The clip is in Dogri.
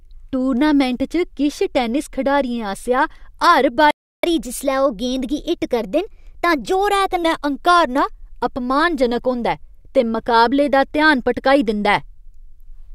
टूर्नामैंट च किश टेनिस खडारियें आसेआ हर बारी जिसलै ओह् गेंद गी हिट करदे न तां जोरै कन्नै हंकारना अपमानजनक होंदा ऐ ते मकाबले दा ध्यान भटकाई दिंदा ऐ।